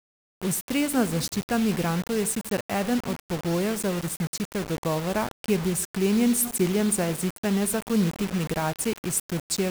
Ustrezna zaščita migrantov je sicer eden od pogojev za uresničitev dogovora, ki je bil sklenjen s ciljem zajezitve nezakonitih migracij iz Turčije